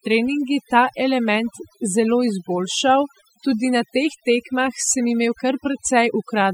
treningi ta element zelo izboljšal, tudi na teh tekmah sem imel kar precej